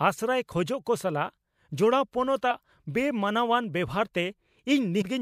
ᱟᱥᱨᱟᱭ ᱠᱷᱚᱡᱚᱜ ᱠᱚ ᱥᱟᱞᱟᱜ ᱡᱚᱲᱟᱣ ᱯᱚᱱᱚᱛ ᱟᱜ ᱵᱮᱼᱢᱟᱱᱚᱣᱟᱱ ᱵᱮᱣᱦᱟᱨ ᱛᱮ ᱤᱧ ᱱᱤᱦᱟᱹᱛ ᱜᱤᱧ